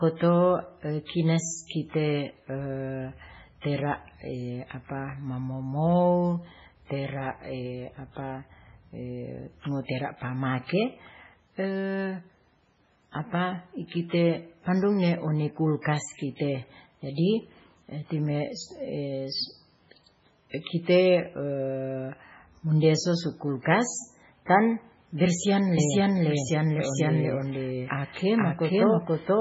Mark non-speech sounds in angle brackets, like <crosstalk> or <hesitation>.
makoto kines kite tera' mangongow tera' <hesitation> tera' pamake <hesitation> ikite pandunge onge kulkas kite, jadi <hesitation> kite ondesu su kulkas ton bersian le, bersian le onde ake mokoto